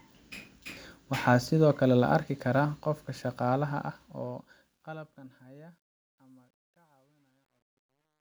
Waxaa sidoo kale la arki karaa qofka shaqaalaha ah oo qalabka haya ama ka caawinaya cod bixiyaha